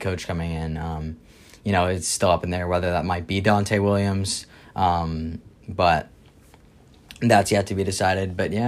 coach coming in. Um, you know, it's still up in there whether that might be Donte Williams, um, but that's yet to be decided. But yeah,